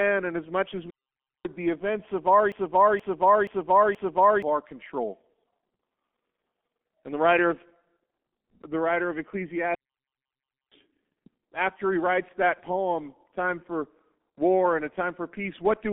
and as much as we the events of our our control. And the writer of, the writer of Ecclesiastes after he writes that poem, Time for War and a Time for Peace, what do